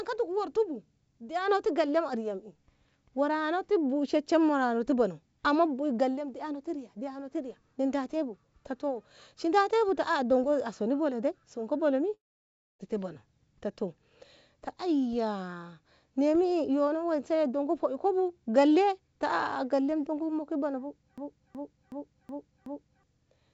kada ku worti bu f=da ƙa no te riya wara no ti bushashshe wara noti banoh amma gelle in da te bu ta shi da te buta a adon a suni bolo dai sunko bolo mi moktu banoh ta toh ta ayya yo no woi dongo hoiko bu gelle ta a a dongo moka banoh